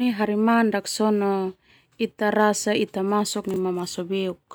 Harmandak sona ita rasa ita masok nai mamasok beuk.